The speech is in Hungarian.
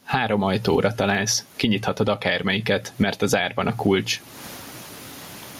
Három ajtóra találsz, kinyithatod akármelyiket, mert a zárban a kulcs.